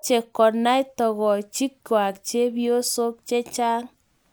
Mamache konai tokochik kwai chepyosok chechang